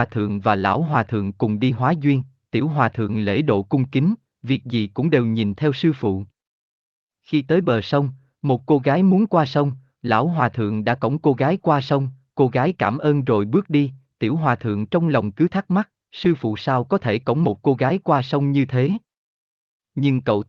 Thượng và Lão Hòa Thượng cùng đi hóa duyên, Tiểu Hòa Thượng lễ độ cung kính, việc gì cũng đều nhìn theo sư phụ. Khi tới bờ sông, một cô gái muốn qua sông, Lão Hòa Thượng đã cổng cô gái qua sông, cô gái cảm ơn rồi bước đi, Tiểu Hòa Thượng trong lòng cứ thắc mắc, sư phụ sao có thể cổng một cô gái qua sông như thế? nhưng cậu